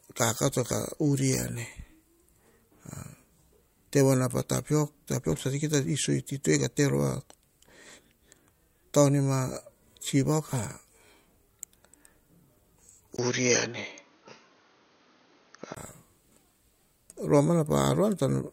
kakato ka uruene. Te voaena pa tapiok tsa kita iso iti toi i ka terova a toumina tsivao ka uria ene. Romana paruana, tana